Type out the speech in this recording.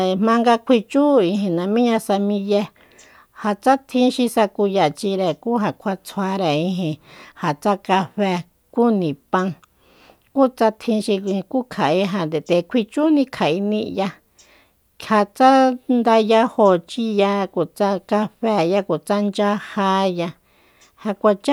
jmanga kjuichú ijin namíña sa miyé ja tsa tjin xi sakuyáchire kú ja kua tsjua ijin ja tsa kafe ku nipan kú tsa tjin xi kú kja'é nde kjuichúni kja'é ni'ya ja tsa ndayajóchíya kotsa kafeya kotsa nchyajaya ja kuachá